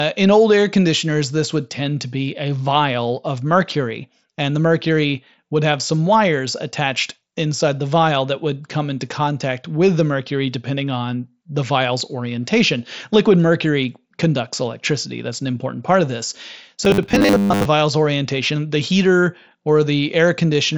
Uh, in old air conditioners, this would tend to be a vial of mercury, and the mercury would have some wires attached inside the vial that would come into contact with the mercury depending on the vial's orientation. Liquid mercury conducts electricity. That's an important part of this. So, depending upon the vial's orientation, the heater or the air conditioner